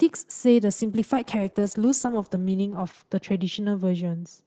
critics say the simplified characters lose some of the meaning of the traditional versions